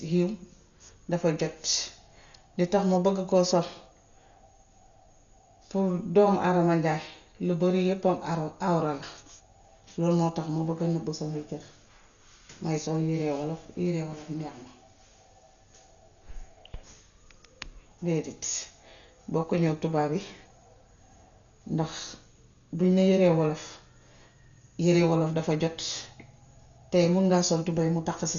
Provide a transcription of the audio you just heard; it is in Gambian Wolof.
hiw, dafa jot. Lu tax ma bëgg koo sol pour doomu aadama njaay lu bëri yéppam awro la. Loolu moo tax ma bëgg a nëbb samay cër. May sol yëre olof, yëre olof neex ma. Déedéet bokkuñook tubaab yi ndax buñ nee yëre olof, yërey olof dafa jot. Tay mun nga sol tubéy mu taq si